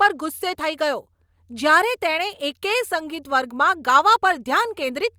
પર ગુસ્સે થઈ ગયો જ્યારે તેણે એકેય સંગીત વર્ગમાં ગાવા પર ધ્યાન કેન્દ્રિત